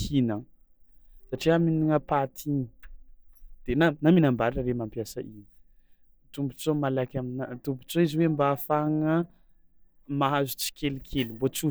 mihinagna satria mihinagna paty igny de na na mihinam-bary zare mampiasa igny, tombontsoa malaky amina- tombontsoa izy hoe mba ahafahagna majazo tsikelikely mbô tsy